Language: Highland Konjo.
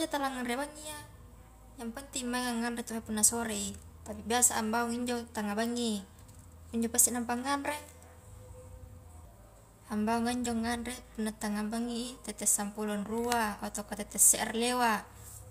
ja tala nganre bangi iya, yang penting mainga nganre to he punna sorei, tapi biasa a ambaung injo tanga bangi, injopasi nampa nganre, ambaunga injo nganre punna tanga bangi i tette sampulong rua, ataukah tette serre lewat.